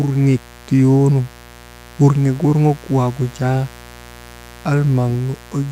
wurŋek tuyoonu wurŋek worŋok waagu jaa, almaŋnu